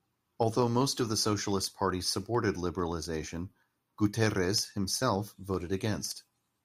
Although most of the Socialist Party supported liberalization, Guterres himself voted against.